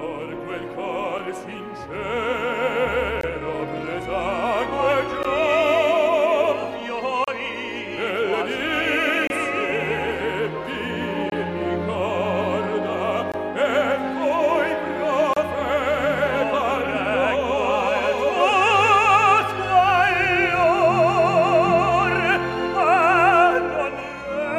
vedr'un.